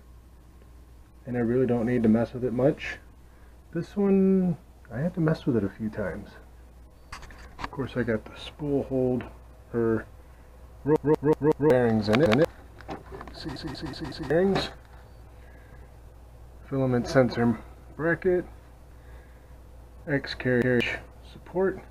And I really don't need to mess with it much. This one, I had to mess with it a few times course I got the spool hold or roller thing with the bearings in it. See, yeah, you can see the bearings. Filament sensor bracket. X carriage support.